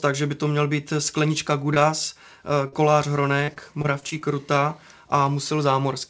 takže by to měl být Sklenička Gudas, eh, Kolář Hronek, Moravčík Ruta a Musil Zámorský.